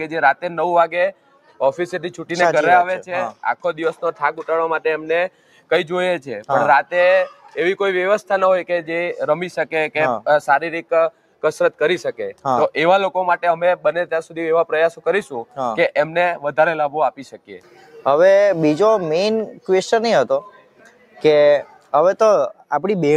કે જે રાતે નવ વાગે ઓફિસેથી છૂટીને ઘરે આવે છે આખો દિવસનો થાક ઉતારવા માટે એમને કઈ જોઈએ છે પણ રાતે એવી કોઈ વ્યવસ્થા ન હોય કે જે રમી શકે કે શારીરિક કસરત કરી શકે તો એવા લોકો માટે અમે બને ત્યાં સુધી એવા પ્રયાસો કરીશું કે એમને વધારે લાભો આપી શકીએ હવે બીજો મેઇન ક્વેશ્ચન એ હતો કે હવે તો આપણી